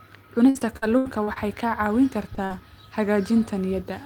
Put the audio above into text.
Cunista kalluunka waxay kaa caawin kartaa hagaajinta niyadda.